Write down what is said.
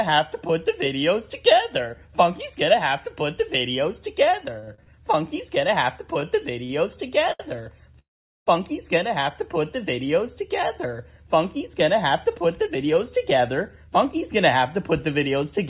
have to put the videos together. Funky's gonna have to put the videos together. Funky's gonna have to put the videos together. Funky's gonna have to put the videos together. Funky's gonna have to put the videos together. Funky's gonna have to put the videos